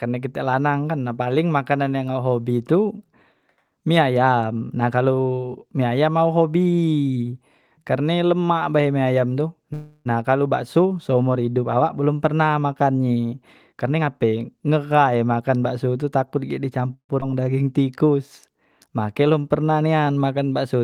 karne kite lanang kan nah paleng makanan yang hobi tu mi ayam nah kalu mi ayam mao hobi, karne lemak bae mi ayam tu nah kalu bakso seomor idop awak belom pernah makan nye karne ngape ngeghai makan bakso tu takut gek di campor wong dageng tikos make lom pernah nian makan bakso